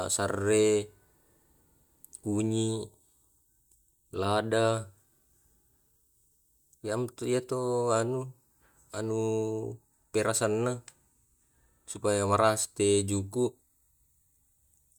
sarre, kunyi, lada. iyam iya to anu anu perasanna, supaya merasa te juku